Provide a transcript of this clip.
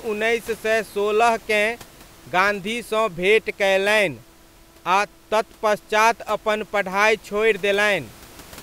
उन्नैस सय सोलहकेँ गाँधीसँ भेँट कयलनि आ तत्पश्चात अपन पढ़ाइ छोड़ि देलनि।